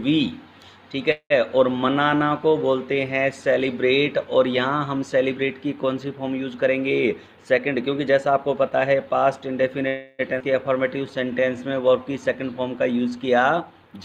we ठीक है और मनाना को बोलते हैं सेलिब्रेट और यहाँ हम सेलिब्रेट की कौन सी फॉर्म यूज़ करेंगे सेकंड क्योंकि जैसा आपको पता है पास्ट इंडेफिनेटेंस के अफॉर्मेटिव सेंटेंस में वर्ब की सेकंड फॉर्म का यूज़ किया